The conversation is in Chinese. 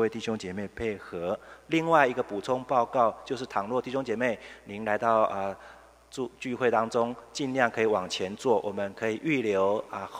位弟兄姐妹配合。另外一个补充报告就是，倘若弟兄姐妹您来到啊聚聚会当中，尽量可以往前坐，我们可以预留啊